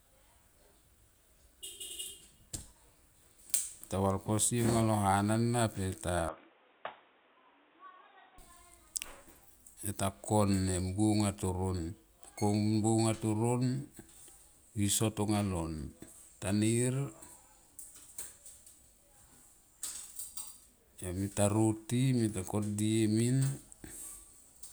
taval kosie molo hanana per, yo ta kon ne mbuo aunga toron, kon mbuo aunga toron viso tonga lon tanir yo me taro ti yo meta kodie min